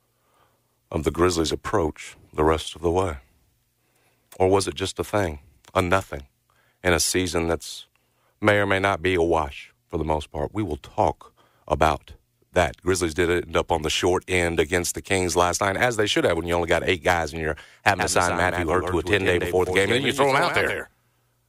of the Grizzlies' approach the rest of the way? Or was it just a thing, a nothing, in a season that's may or may not be a wash for the most part? We will talk about that. Grizzlies did end up on the short end against the Kings last night, as they should have when you only got eight guys and you're having to sign Matthew Hurt to a 10 day before the game, and then you throw him out there.